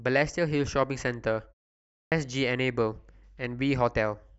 Balestier Hill Shopping Centre S G Enable and V Hotel